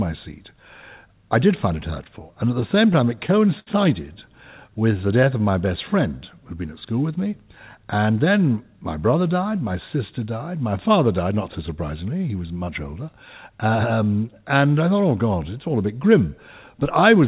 my seat, I did find it hurtful. And at the same time, it coincided with the death of my best friend who'd been at school with me. And then my brother died, my sister died, my father died, not so surprisingly, he was much older. Um, and I thought, oh God, it's all a bit grim. But I